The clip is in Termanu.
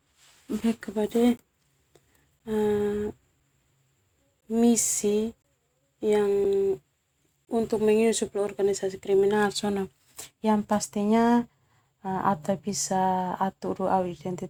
misi yang untuk menyusup organisasi kriminal au tabisa atudu au